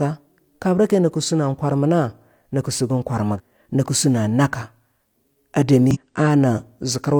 kabrike naki sunnah kwar mina? naki segun kwarmiga naki sunnah en naaka a dami ana zikiriwa